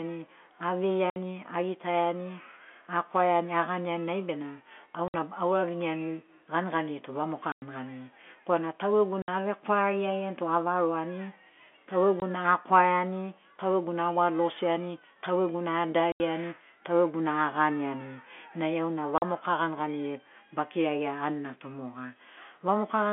aveiani agitaiani akwaiani aganiani nai bena auna auraviniani ganiganiri tu vamoka ganiganiri korana taugegu avekwaragiagiani tu avaroani taugegu na akwaiani taugegu auwalosiani taugegu na adariani taugegu na aganiani nai auna vamoka ganiganiri bakiraia anina tu moga vamoka